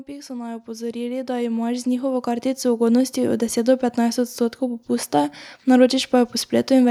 so naju opozorili, da imaš z njihovo kartico ugodnosti od deset do petnajst odstotkov popusta, naročiš pa jo po spletu in